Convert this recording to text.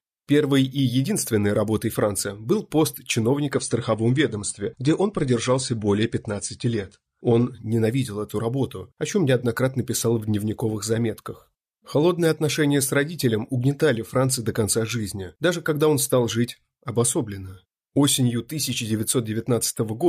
Первой и единственной работой Франца был пост чиновника в страховом ведомстве, где он продержался более 15 лет. Он ненавидел эту работу, о чем неоднократно писал в дневниковых заметках. Холодные отношения с родителем угнетали Франца до конца жизни, даже когда он стал жить обособленно. Осенью 1919 года,